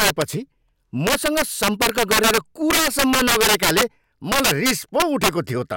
गुमाएपछि मसँग सम्पर्क गरेर कुरासम्म नगरेकाले मलाई रिस पो उठेको थियो त।